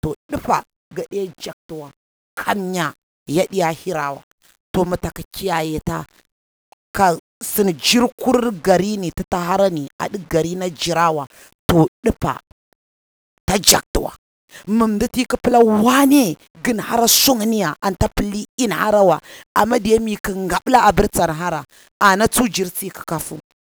dipa gaɗe joktiwa kamnya yaɗiya hirawa, to ma tak kiyaye ta, kasin njir kurir garini tita hara ni, aɗi gari na njirawa to dipa ta jaktiwa mi diti i pila wanne gin hara su ngini ya ant pilli in harawa, amma diya mi ki gobila apir tsa gan hara, to ana tsu jiri tsi kikafu,